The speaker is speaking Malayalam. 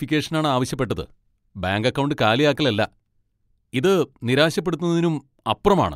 മോഡിഫിക്കേഷനാണ് ആവശ്യപ്പെട്ടത്, ബാങ്ക് അക്കൗണ്ട് കാലിയാക്കലല്ല ! ഇത് നിരാശപ്പെടുത്തുന്നതിനും അപ്പുറമാണ്.